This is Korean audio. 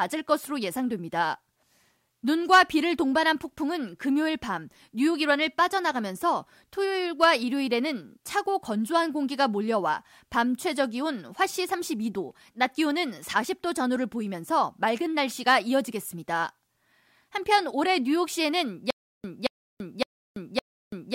낮을 것으로 예상됩니다. 눈과 비를 동반한 폭풍은 금요일 밤 뉴욕 일원을 빠져나가면서 토요일과 일요일에는 차고 건조한 공기가 몰려와 밤 최저 기온 화씨 32도, 낮 기온은 40도 전후를 보이면서 맑은 날씨가 이어지겠습니다. 한편 올해 뉴욕시에는